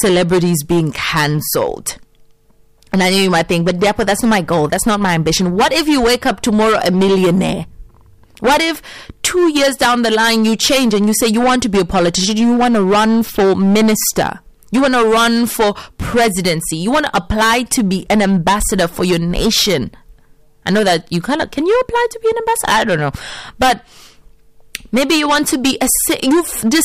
celebrities being cancelled. And I know you might think, but Depo, that's not my goal. That's not my ambition. What if you wake up tomorrow a millionaire? What if two years down the line you change and you say you want to be a politician, you want to run for minister, you want to run for presidency, you want to apply to be an ambassador for your nation? I know that you kind of can you apply to be an ambassador? I don't know. But Maybe you want to be a you've